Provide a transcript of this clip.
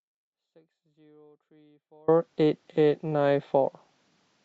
four eight eight nine four